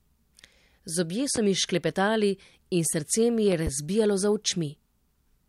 Zobje so mi šklepetali in srce mi je razbijalo za očmi.